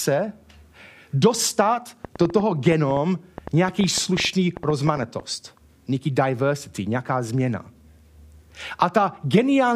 dostat do toho genom nějaký slušný rozmanitost, nějaký diversity, nějaká změna. A ta geniální